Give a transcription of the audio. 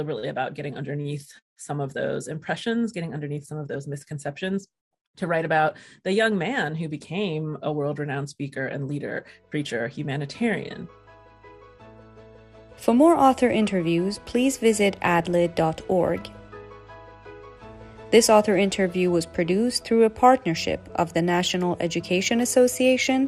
deliberately about getting underneath some of those impressions, getting underneath some of those misconceptions to write about the young man who became a world renowned speaker and leader, preacher, humanitarian. For more author interviews, please visit adlit.org. This author interview was produced through a partnership of the National Education Association